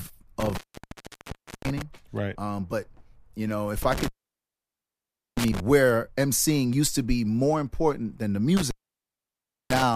Right. Um, but you know, if where MCing used to be more important than the music, now